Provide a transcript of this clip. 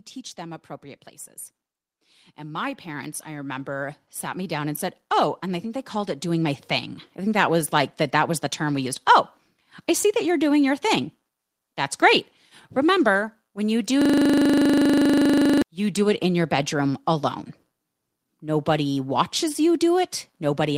teach them appropriate places. And my parents, I remember, sat me down and said, Oh, and I think they called it doing my thing. I think that was like that, that was the term we used. Oh, I see that you're doing your thing. That's great. Remember, when you do you do it in your bedroom alone. Nobody watches you do it, nobody